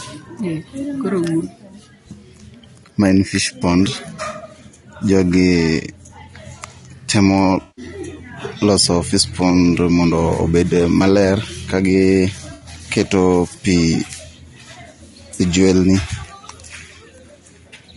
Mae en fish pond, jogi temo loso fish pond mondo obed maler kagi keto pii e jwelni.